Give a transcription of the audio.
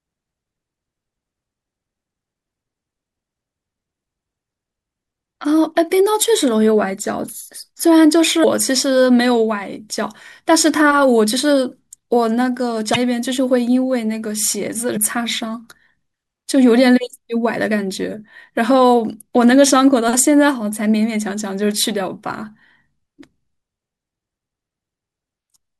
哦，哎，冰刀确实容易崴脚。虽然就是我其实没有崴脚，但是它我就是我那个脚那边就是会因为那个鞋子，然擦伤，就有点类似于崴的感觉。然后我那个伤口到现在好像才勉勉强强就是去掉疤。